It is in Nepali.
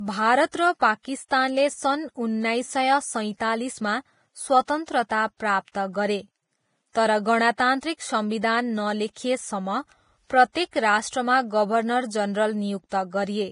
भारत र पाकिस्तानले सन् उन्नाइस सय सैँतालिसमा स्वतन्त्रता प्राप्त गरे, तर गणतन्त्रिक संविधान नलेखिएसम्म प्रत्येक राष्ट्रमा गभर्नर जनरल नियुक्त गरिए।